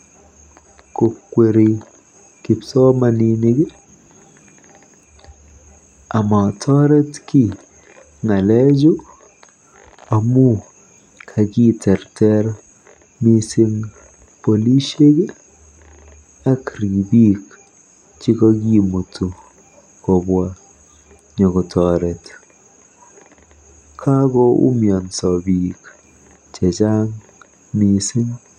kokweri kipsomaninik amatoret kiy ng'alechu amu kakiterter polishek ak ribiik chekakimutu nyokotoret. Kakoumianso biik chechang miising.